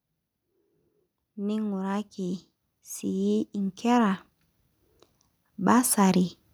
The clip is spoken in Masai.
neing'uraki sii inkera basari